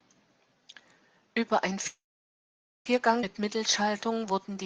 Über ein Viergang-Getriebe mit Mittelschaltung wurden die